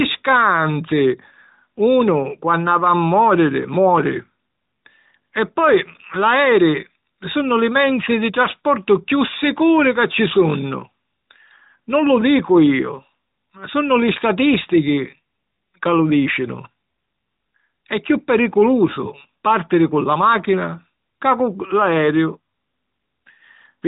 scanti? Unu quannu havi a mòriri, mori! E poi l'aeri sunnu li menzi di trasportu chiù sicuri ca ci sunnu. Nun lu dicu iu ma sunnu li statìstichi ca lu dìcinu. E' chiù periculusu pàrtiri cu la màchina ca cu l'aeriu.